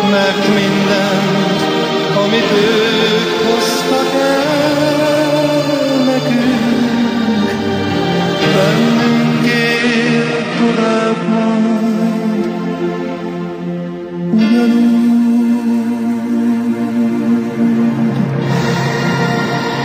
Mert mindent, amit ők hoztak el nekünk, bennünk él tovább majd, ugyanúgy.